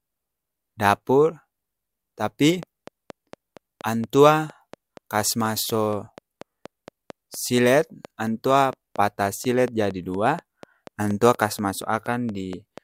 dapur, tapi antua kas maso silet antua pata silet jadi dua, antua kas maso akang di